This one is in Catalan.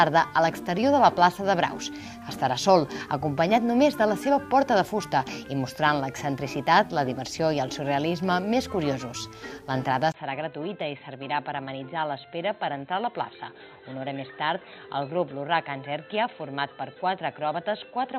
tarda a l'exterior de la plaça de Braus. Estarà sol, acompanyat només de la seva porta de fusta i mostrant l'excentricitat, la diversió i el surrealisme més curiosos. L'entrada serà gratuïta i servirà per amenitzar l'espera per entrar a la plaça. Una hora més tard, el el grup L'Urrac Anzerkia, format per quatre acròbates, quatre